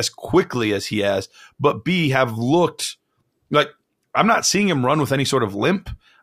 as quickly as he has, but b have looked like I'm not seeing him run with any sort of limp.